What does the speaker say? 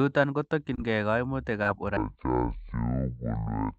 Chuton kotiokingei koimutikab urachas cheu mulwetab